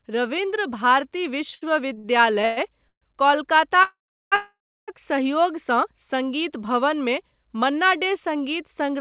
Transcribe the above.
रवीन्द्र भारती विश्वविद्यालय, कोलकाताक सहयोगसँ सङ्गीत भवनमे मन्ना डे सङ्गीत संग्रह